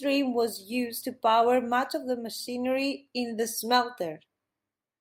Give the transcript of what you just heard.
stream was used to power much of the machinery in the smelter.